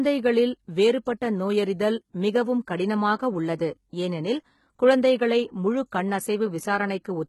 குழந்தைகளில், வேறுபட்ட நோயறிதல் மிகவும் கடினமாக உள்ளது. ஏனெனில், குழந்தைகளை முழு கண் அசைவு விசாரணைக்கு